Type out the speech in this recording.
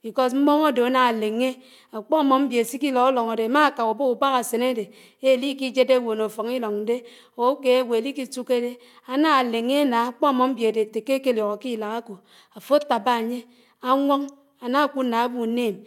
because mmóñ ádó áná léné, ákpómó mbié siki lólóñó dé àmáká úbákúbákásén ádé éliki jédé wúón àffóñ ílóñ dé or úkéd ágwo éliki tuké de áná léñe ánà kpómó mbié àde téké ákéliónó kílák ákó, áfó tábá ányé áwóñ, ánákúd ná ábú néém,